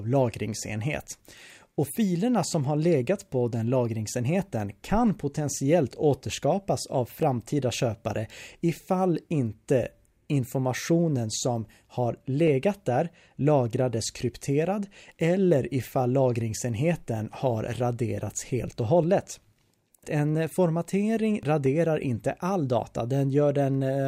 lagringsenhet och filerna som har legat på den lagringsenheten kan potentiellt återskapas av framtida köpare ifall inte informationen som har legat där lagrades krypterad eller ifall lagringsenheten har raderats helt och hållet en formatering raderar inte all data, den gör den eh,